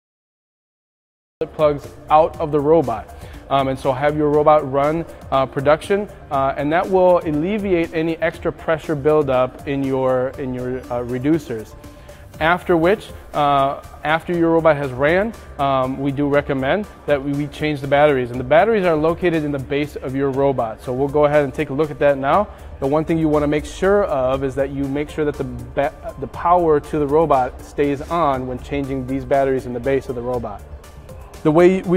outlet plugs out of the robot. Um, and so have your robot run uh, production uh, and that will alleviate any extra pressure buildup in your, in your uh, reducers. After which, uh, after your robot has ran, um, we do recommend that we, we, change the batteries. And the batteries are located in the base of your robot. So we'll go ahead and take a look at that now. The one thing you wanna make sure of is that you make sure that the, the power to the robot stays on when changing these batteries in the base of the robot. The way we